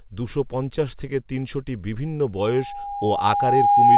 দুশো পঞ্চাশ থেকে তিনশোটি বিভিন্ন বয়স ও আকারের কুমিরের